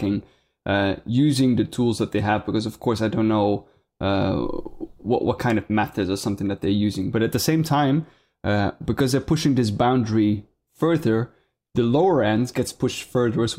uh, using the tools that they have because of course I don't know uh, what what kind of methods or something that they're using. But at the same time, uh, because they're pushing this boundary further, the lower end gets pushed further as